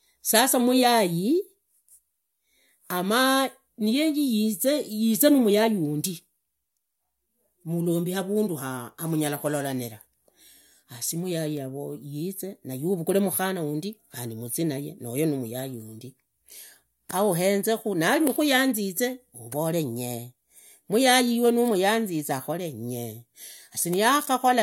sasa muyai amaa yenji yizee namuyai wandi mulombi havundu wamunyala khulolanira muyagi yize khandi we uvukhule mukhana wundi khandi muzi naye naoyo namuyangi wundi hauhenzekhu nari yakhuyanzize uvore nyee muyayi nuri iwe umuyanzize akhoree ngee sivakhakhola